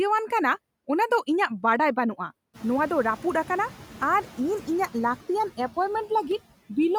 ᱠᱟᱱᱟ ᱚᱱᱟ ᱫᱚ ᱤᱧᱟᱹᱜ ᱵᱟᱰᱟᱭ ᱵᱟᱹᱱᱩᱜᱼᱟ ᱾ ᱱᱚᱣᱟ ᱫᱚ ᱨᱟᱹᱯᱩᱫ ᱟᱠᱟᱱᱟ, ᱟᱨ ᱤᱧ ᱤᱧᱟᱹᱜ ᱞᱟᱹᱠᱛᱤᱭᱟᱱ ᱮᱹᱯᱚᱭᱢᱮᱱᱴ ᱞᱟᱹᱜᱤᱫ ᱵᱤᱞᱚᱢ